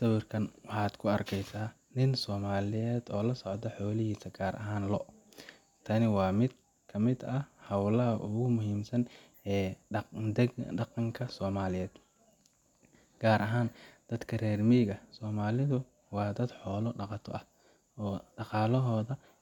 Sawirkan waxaad ka arkaysaa nin Soomaaliyeed oo la socda xoolihiisa, gaar ahaan lo’. Tani waa mid ka mid ah hawlaha ugu muhiimsan ee dhaqanka Soomaaliyeed, gaar ahaan dadka reer miyiga ah. Soomaalidu waa dad xoolo dhaqato ah oo dhaqaalahooda